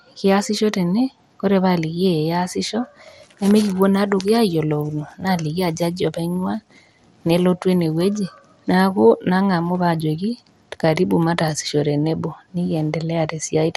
iasisho tene? Ore pee aaliki eeh aasisho, nemekipuo naa dukuya ayiolouno, naliki ajo aji apa einguaa, nelotu ene wueji neaku nangamu pae ajoki karibu mataasisho tenebo ,nikiendelea esiai